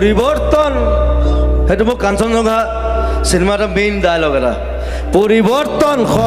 পৰিৱৰ্তন সেইটো মোৰ চিনেমা এটা মেইন ডায়লগ এটা পৰিৱৰ্তন